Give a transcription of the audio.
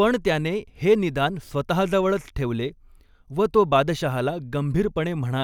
पण त्याने हे निदान स्वतःजवळच ठेवले व तो बादशहाला गंभीरपणे म्हणाला.